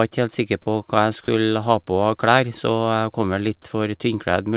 ikke helt sikker på hva jeg skulle ha på av klær, så jeg kom vel litt for tynnkledd,